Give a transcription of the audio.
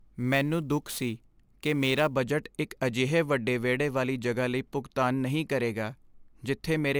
ਮੈਨੂੰ ਦੁੱਖ ਸੀ ਕਿ ਮੇਰਾ ਬਜਟ ਇੱਕ ਅਜਿਹੇ ਵੱਡੇ ਵਿਹੜੇ ਵਾਲੀ ਜਗ੍ਹਾ ਲਈ ਭੁਗਤਾਨ ਨਹੀਂ ਕਰੇਗਾ ਜਿੱਥੇ ਮੇਰੇ